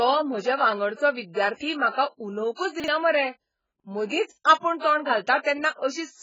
तो म्हजे वांगडचो विद्यार्थी म्हाका उलोवंकच दिना मरे, मदींच आपूण तोंड घालता तेन्ना अशी